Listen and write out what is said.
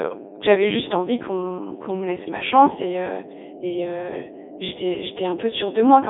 j'avais juste envie qu'on qu'on me laisse ma chance et euh, et j'étais j'étais un peu sûre de moi quand